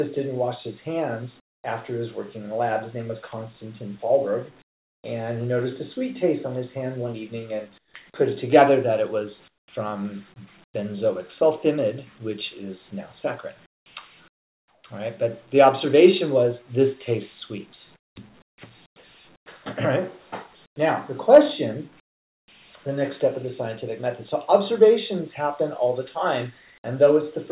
didn't wash his hands after he was working in the lab. His name was Konstantin Fallberg, and he noticed a sweet taste on his hand one evening and put it together that it was from benzoic sulfimide, which is now saccharin. All right, but the observation was this tastes sweet. All right. Now, the question, the next step of the scientific method. So observations happen all the time, and though it's the